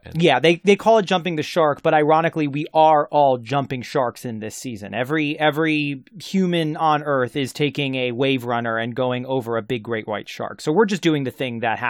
And- yeah, they they call it jumping the shark, but ironically, we are all jumping sharks in this season. Every every human on Earth is taking a wave runner and going over a big great white shark. So we're we're just doing the thing that